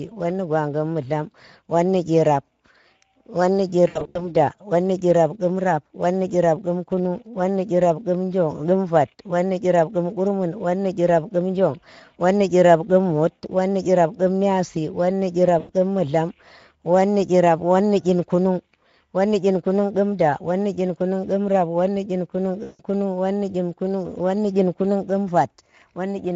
whon ni gwangum mudlam, whon ni kirap whon ni kirap qum da, whon ni birap qum rap, whon ni birap qum kunung, whon ni kirap qum njong qum vat, whon ni kirap qum qurmun, whon ni kirap qum myiyasi, whon ni kirap qum mudlam, whon ni kirap whon ni qinkunung. whon ni kyin kunung, whon ni qinkunung qum vat, whon ni